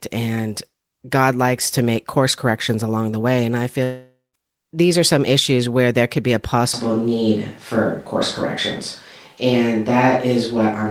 and God likes to make course corrections along the way. And I feel these are some issues where there could be a possible need for course corrections. And that is what I'm sharing.